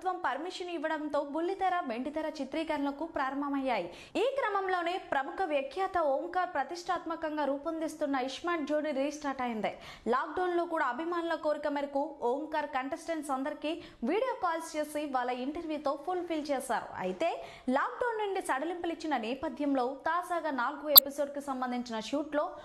permission ఇవ్వడంతో బుల్లితెర వెండితెర చిత్రీకరణలకు ప్రారంభమయ్యాయి ఈ క్రమంలోనే ప్రముఖ వ్యఖ్యాత ఓంకార్ ప్రతిష్టాత్మకంగా రూపొందిస్తున్న ఇష్మాన్ జోడి రీస్టార్ట్ అయింది లాక్డౌన్ లో కూడా అభిమానుల కోరిక మేరకు ఓంకార్ కంటెస్టెంట్స్ అందరికీ వీడియో కాల్స్ చేసి వాళ్ళ ఇంటర్వ్యూతో ఫుల్ఫిల్ చేశారు అయితే లాక్డౌన్ నుండి సడలింపులు వచ్చిన నేపథ్యంలో తాజాగా నాలుగో ఎపిసోడ్కి సంబంధించిన షూట్లో